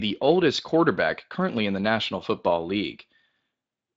the oldest quarterback currently in the National Football League.